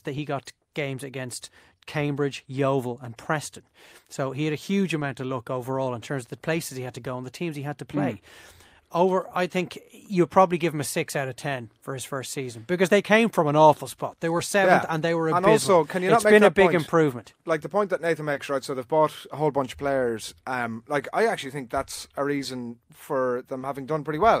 the, he got games against Cambridge, Yeovil, and Preston. So he had a huge amount of luck overall in terms of the places he had to go and the teams he had to play. Mm over I think you probably give him a six out of ten for his first season because they came from an awful spot. They were seventh yeah. and they were abysmal. And also, can you not it's make been a big point? improvement. Like the point that Nathan makes, right? So they've bought a whole bunch of players. Um, like I actually think that's a reason for them having done pretty well